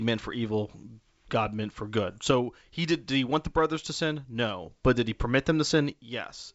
meant for evil, God meant for good. So he did. Did he want the brothers to sin? No, but did he permit them to sin? Yes,